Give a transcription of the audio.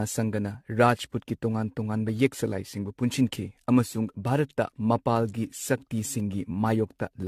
ꯁꯪꯒꯅ ꯔꯥꯖꯄꯨꯠꯀꯤ ꯇꯣꯉꯥꯟ ꯇꯣꯉꯥꯟꯕ ꯌꯦꯛ ꯁꯂꯥꯏꯁꯤꯡꯕꯨ ꯄꯨꯟꯁꯤꯟꯈꯤ ꯑꯃꯁꯨꯡ ꯚꯥꯔꯠꯇ ꯃꯄꯥꯜꯒꯤ ꯁꯛꯇꯤꯁꯤꯡꯒꯤ ꯃꯥꯌꯣꯛꯇ